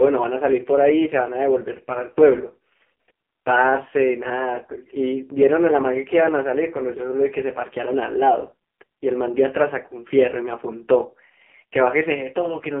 bueno, van a salir por ahí y se van a devolver para el pueblo. Parce, nada. cu- Y dieron el amague que iban a salir cuando yo solo vi que se parquearon al lado. Y el man de atrás sacó un fierro y me apuntó. Que bájese de todo, que no